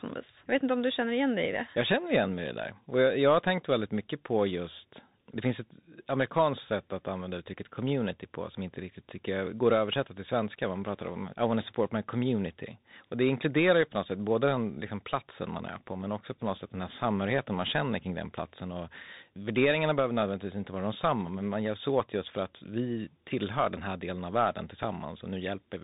något vis. Jag vet inte om du känner igen dig i det? Jag känner igen mig i det där. Och jag, jag har tänkt väldigt mycket på just det finns ett amerikanskt sätt att använda uttrycket community på som inte riktigt tycker jag går att översätta till svenska. Man pratar om I want to support my community. Och det inkluderar ju på något sätt både den liksom, platsen man är på men också på något sätt den här samhörigheten man känner kring den platsen. Och värderingarna behöver nödvändigtvis inte vara de samma men man hjälps åt just för att vi tillhör den här delen av världen tillsammans och nu hjälper vi